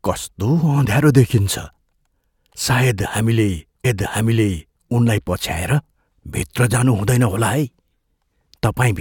कस्तो अँध्यारो देखिन्छ। सायद हामीले उनलाई पछ्याएर भित्र जानु हुँदैन होला है। तपाईँ